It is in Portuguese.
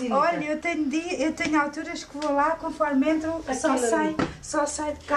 vejo olha, eu tenho, eu tenho alturas que vou lá, conforme entro, só sai só sai de